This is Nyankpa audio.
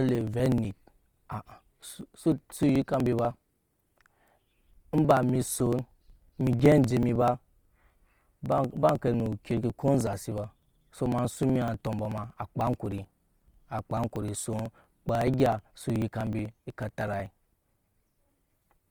lee pvɛ anit su yika embi ba emba emi soon emi yɛp anje emi baba enke nu kirki ko nzasi ba so ema suŋ emi atɔmbo ema a kpaakuri kpaa mbi ankuri akpaa ankuri a soon a kpaa egga su eyika embi.